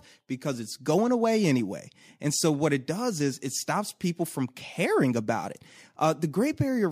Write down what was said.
because it's going away anyway. And so what it does is it stops people from caring about it. Uh, the Great Barrier